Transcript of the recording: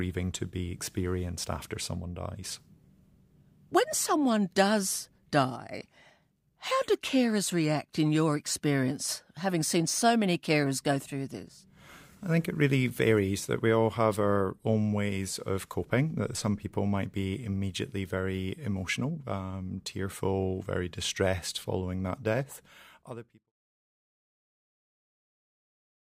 grieving to be experienced after someone dies. When someone does die, how do carers react in your experience, having seen so many carers go through this? I think it really varies that we all have our own ways of coping. That some people might be immediately very emotional, um, tearful, very distressed following that death. Other people go into practical mode and start